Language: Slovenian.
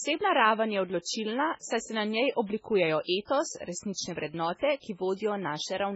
Osebna raven je odločilna, saj se na njej oblikujejo etos, resnične vrednote, ki vodijo naše